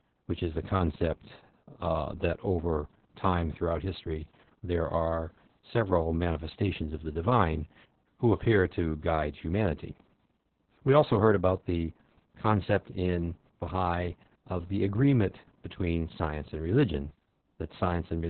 which is the concept uh, that over time throughout history there are several manifestations of the divine who appear to guide humanity. We also heard about the concept in Baha'i of the agreement between science and religion, that science and